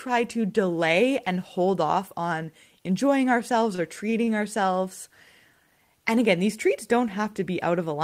try to delay and hold off on enjoying ourselves or treating ourselves, and again, these treats don't have to be out of